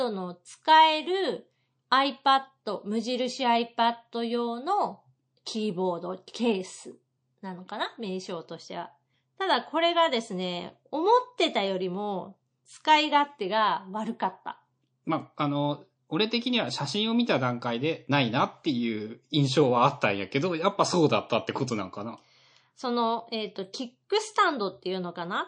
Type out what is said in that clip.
ドの使える iPad、無印 iPad 用のキーボードケースなのかな名称としては。ただこれがですね、思ってたよりも使い勝手が悪かった。まあ、あの、俺的には写真を見た段階でないなっていう印象はあったんやけど、やっぱそうだったってことなんかな。その、えっ、ー、と、キックスタンドっていうのかな